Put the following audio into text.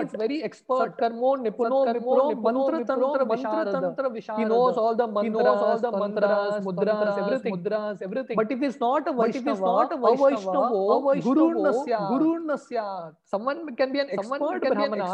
means very expert. Satkarmo, Nipuno, Vipro, Mantra Tantra Visharada. He knows all the mantras, tantras, mudras, everything. But if is not a Vaishnava, a Vaishnavo, Guru Nasyat. Someone can be an